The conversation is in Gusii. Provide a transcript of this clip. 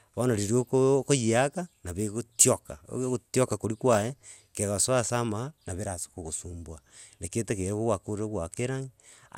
bono riria okoooo okoyeaka, nabo egotioka, eogoegotioka koria kwaye, kegosoa ase amaaa, nabo erase gogosumbua. Naki etakeire go gwakorire gwaka erangi